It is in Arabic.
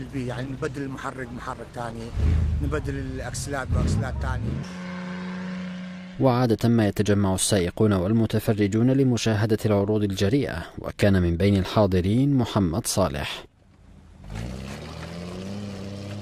به يعني نبدل المحرك محرك ثاني نبدل الأكسلات بأكسلات ثاني وعادة ما يتجمع السائقون والمتفرجون لمشاهدة العروض الجريئة وكان من بين الحاضرين محمد صالح